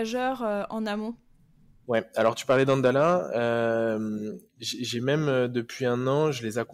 voyageurs euh, en amont Ouais, alors tu parlais d'Endala. J'ai même, depuis un an, je les